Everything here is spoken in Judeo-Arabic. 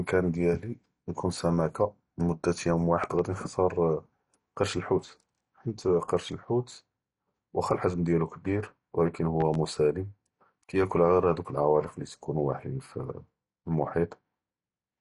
באלאימכן דיאלי ניכון סמכ’ה, ללמדה יום אחד ראדי נכ’תאר, קרש אלחוט, חית קרש אלחוט ואכא אלח’זם דיאלו כביר ו לאכן הוא מסאלם, כיאכל ע’יר האדוק אלאעוואלק אללי תיכון ראיחין פ אלמח’יט,